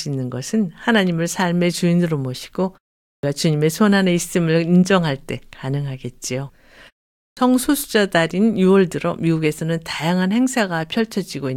있는 것은 하나님을 삶의 주인으로 모시고 우리가 주님의 손 안에 있음을 인정할 때 가능하겠지요. 성소수자 달인 6월 들어 미국에서는 다양한 행사가 펼쳐지고